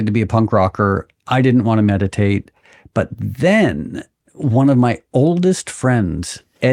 to be a punk rocker. I didn't want to meditate. But then one of my oldest friends,